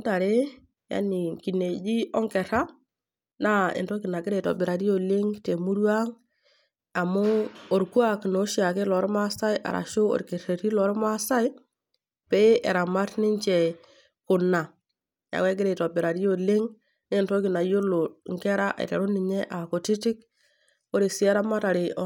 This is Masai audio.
ontare yani nkinejik onkera naa entoki nagira aitobirari oleng temurua aang amu orkuak oshiake lormasai arashu orkereri lormaasai pee eramat ninche kuna, neaku egira aitobirari oleng nentoki nayiolo nkera aiteru nye akutitik, ore si eramatare